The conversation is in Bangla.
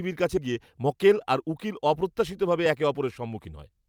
কাছে গিয়ে মক্কেল আর উকিল অপ্রত্যাশিতভাবে একে অপরের সম্মুখীন হয়।